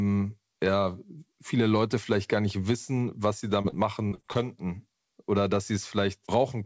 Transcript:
ähm, ja, viele Leute vielleicht gar nicht wissen, was sie damit machen könnten oder dass sie es vielleicht brauchen